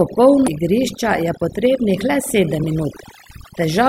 popolno igrišča je potrebnih le sedem minut, težav